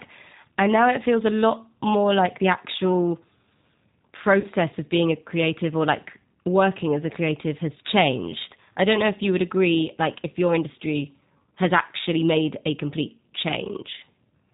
And now it feels a lot more like the actual process of being a creative or like working as a creative has changed. I don't know if you would agree like if your industry has actually made a complete change.